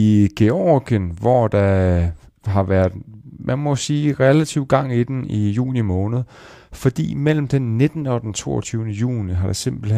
i Georgien, hvor der har været, man må sige, relativ gang i den i juni måned. Fordi mellem den 19. og den 22. juni har der simpelthen